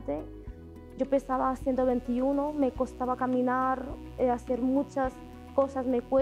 Yo pesaba 121, me costaba caminar, eh, hacer muchas cosas me